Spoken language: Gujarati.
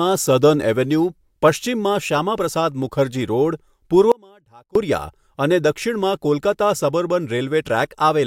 સધર્ન એવન્યુ, પશ્ચિમમાં શ્યામાપ્રસાદ મુખર્જી રોડ, પૂર્વમાં ઢાકુરિયા અને દક્ષિણમાં કોલકાતા સબઅર્બન રેલવે ટ્રેક આવેલા